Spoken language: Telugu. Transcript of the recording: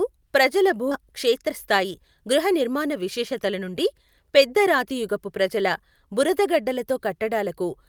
ప్రజల క్షేత్ర స్థాయి గృహనిర్మాణ విశేషతల నుండి పెద్ద రాతియుగపు ప్రజల బురదగడ్డలతో కట్టడాలకు